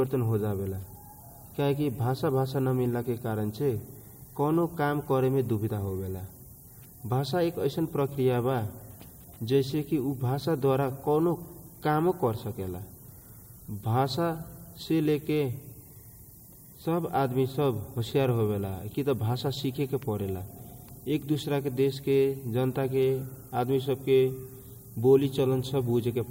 परिवर्तन होडावेला कोहिकि भाषा भाषा नमिलला के कारण से कौनो काम करे ने मे दुविधा होवेला । भाषा एक ऐसन प्रकृया वा जैसे कि ऊ भाषाद्वारा कौनो कामो कर सकेला । भाषा से लेके सब आदमी सब होशियार कि भाषा सिके के परेला । एक दूसरा देशके जनता के आादमीसबके बोल चलन सब बुझेके